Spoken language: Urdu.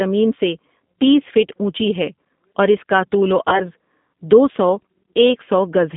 زمین سے تیس فٹ اونچی ہے اور اس کا طول و عرض دو سو ایک سو گز